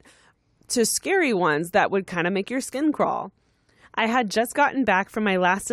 to scary ones that would kind of make your skin crawl. I had just gotten back from my last